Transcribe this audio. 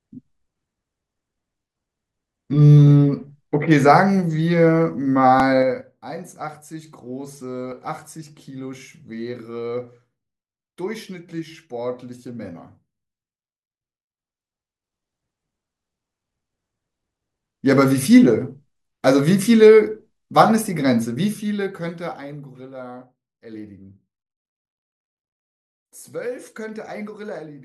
Mm, Okay, sagen wir mal 1,80 große, 80 Kilo schwere, durchschnittlich sportliche Männer. Ja, aber wie viele? Also wie viele, wann ist die Grenze? Wie viele könnte ein Gorilla erledigen? Zwölf könnte ein Gorilla